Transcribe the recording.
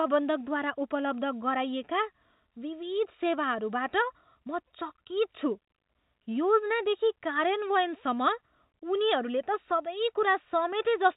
प्रबन्धकद्वारा उपलब्ध गराइएका विविध सेवाहरूबाट म चकित छु, योजनादेखि कार्यान्वयनसम्म, उनीहरूले त सबै कुरा समेटेजस्तो